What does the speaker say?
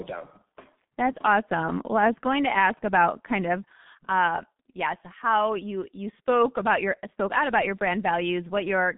down. That's awesome. Well, I was going to ask about kind of, uh, yes, how you you spoke about your spoke out about your brand values, what your